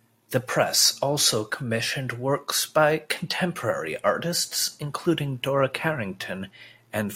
The Press also commissioned works by contemporary artists, including Dora Carrington and